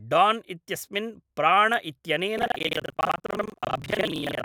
डान् इत्यस्मिन् प्राण इत्यनेन एतत् पात्रम् अभ्यनीयत